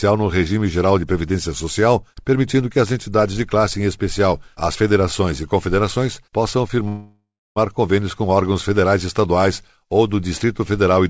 no regime geral de previdência social, permitindo que as entidades de classe, em especial as federações e confederações, possam firmar convênios com órgãos federais e estaduais ou do Distrito Federal e